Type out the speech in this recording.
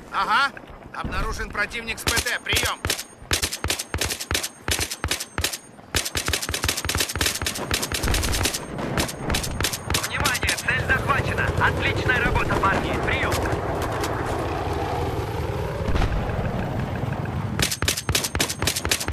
противник с ПТ, прием!